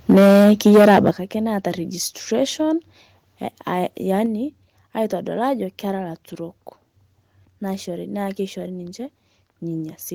naa keyarii abaki akee neata registeration aa yani aitodol ajoo keraa laturok. Naa keishori ninshe nenia